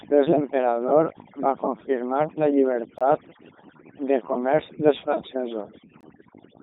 després l'emperador va confirmar la llibertat de comerç dels francesos.